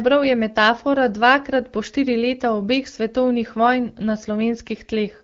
stebrov je metafora dvakrat po štiri leta obeh svetovnih vojn na slovenskih tleh.